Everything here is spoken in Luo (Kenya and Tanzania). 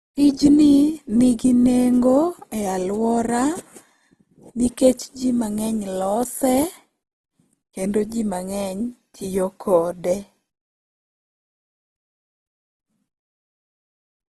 Tijni nigi nengo e aluora nikech jii mang'eny lose, kendo jii mang'eny tiyo kode